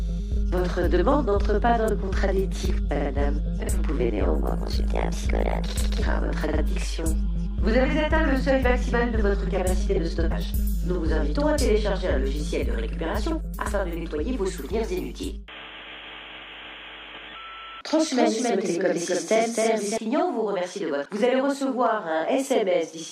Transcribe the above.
Votre demande n'entre pas dans contrat d'éthique, madame. Vous pouvez néanmoins consulter un psychologue gérera votre addiction. Vous avez atteint le seuil maximal de votre capacité de stockage. Nous vous invitons à télécharger un logiciel de récupération afin de nettoyer vos souvenirs inutiles. Transhumanisme Télécom Système, service client vous remercie de votre Vous allez recevoir un SMS d'ici